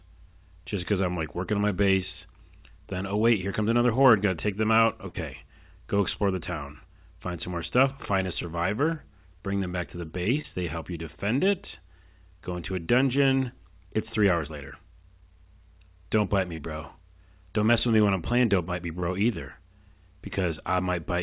just because I'm like working on my base. Then, oh, wait, here comes another horde. Got to take them out. Okay, go explore the town. Find some more stuff. Find a survivor. Bring them back to the base. They help you defend it. Go into a dungeon. It's three hours later. Don't bite me, bro. Don't mess with me when I'm playing Don't Bite Me, bro, either. Because I might bite